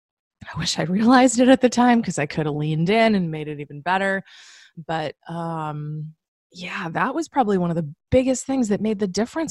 I wish I realized it at the time because I could have leaned in and made it even better but um yeah that was probably one of the biggest things that made the difference